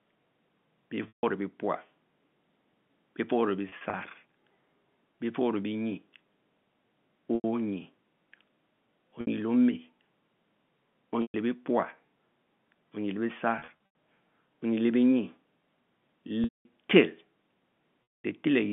Beurr le bepual, Befurr le besatr, Bufurr le benyie, Oryi, Oryi le ome, Onyi le bepual, Onyi le besar, Onyi le benyie, Letel, Letel le